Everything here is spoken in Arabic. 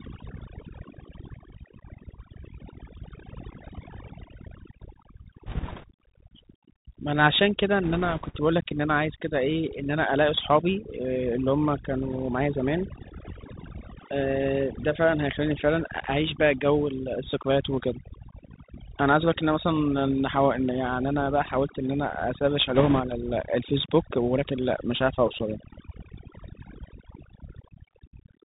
ما انا عشان كده ان انا كنت بقول لك ان انا عايز كده ايه ان انا الاقي اصحابي آه، اللي هم كانوا معايا زمان آه، ده فعلا هيخليني فعلا اعيش بقى جو ال- الذكريات وكده انا عايز اقول لك ان أنا مثلا إن حاو... إن يعني انا بقى حاولت ان انا اسافش عليهم على ال- الفيسبوك ولكن لا مش عارف اوصل يعني.